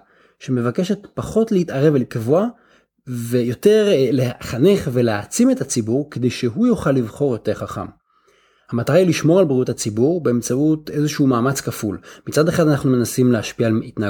שמבקשת פחות להתערב ולקבוע ויותר אה, לחנך ולהעצים את הציבור כדי שהוא יוכל לבחור יותר חכם. המטרה היא לשמור על בריאות הציבור באמצעות איזשהו מאמץ כפול. מצד אחד אנחנו מנסים להשפיע על התנהגות